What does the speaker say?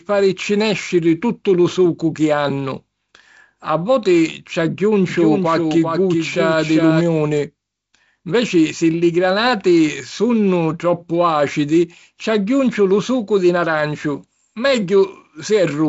fàrici nèsciri tuttu lu sucu chi hannu. A voti ci agghiunciu qualchi guccia di lumiuni. Nveci, si li granati sunnu troppu àcidi, ci agghiunciu lu sucu di 'n aranciu, megghiu si è